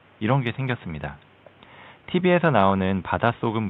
이런 게 생겼습니다. TV에서 나오는 바닷속은